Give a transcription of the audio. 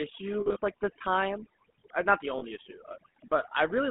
issue with like the time. Uh, not the only issue, uh, but I really like